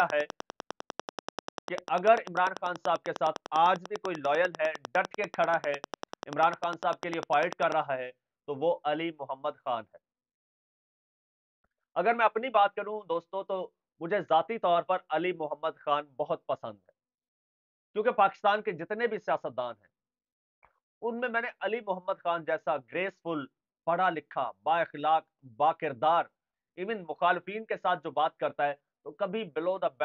है कि अगर इमरान खान साहब के साथ आज भी कोई लॉयल है डट के खड़ा है इमरान खान साहब के लिए फाइट कर रहा है तो वो अली मोहम्मद खान है अगर मैं अपनी बात करूं दोस्तों तो मुझे जाति तौर पर अली मोहम्मद खान बहुत पसंद है क्योंकि पाकिस्तान के जितने भी सियासतदान हैं उनमें मैंने अली मोहम्मद खान जैसा ग्रेसफुल पढ़ा लिखा बाखलाक बाकिरदार इवन मुखालफिन के साथ जो बात करता है तो कभी बिलो द